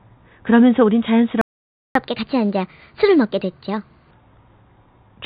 그러면서 우린 자연스럽게 같이 앉아 술을 먹게 됐죠.